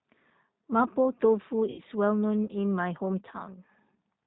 Mapo Tofu is well known in my hometown